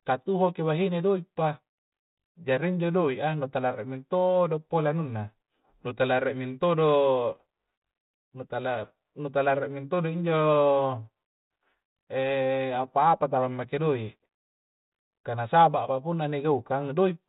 Akkatuhoki bahine doe' pa jari injo doe' a nu tala rie minto' do punna pole anunna nu tala rie mintodo nu tala rie mintodo injo apa-apa tala make doe' kah nasaba apapun na gigaukang doe'